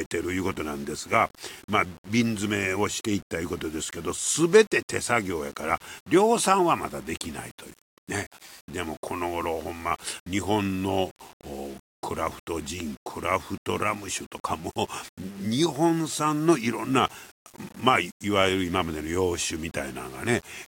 けてるいうことなんですがまあ瓶詰めをしていったいうことですけど全て手作業やから量産はまだできないというねでもこの頃ほんま日本のクラフトジンクラフトラム酒とかも日本産のいろんなまあいわゆる今までの洋酒みたいなのがね、